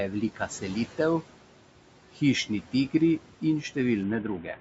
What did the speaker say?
Velika selitev, Hišni tigri in številne druge!